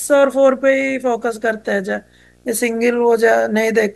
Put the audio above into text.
और फोर पे ही फोकस करते हैं जा ये सिंगल वो जा नहीं देखता